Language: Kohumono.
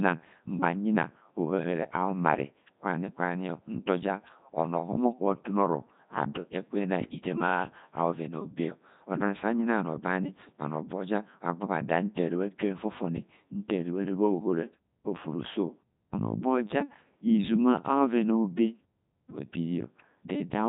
mgba nyina oha hara a’ homare kwani kwani ntoja onor omo ko tun oro ado ekena itam a'bhoven a’ obe ona sanyina bhanor bani bhanor boja bha da ntara bhakar fo fone nta ra gba ra bha ojora hofo roso bhanor boja izuma a'oven a'obe bha piri, reda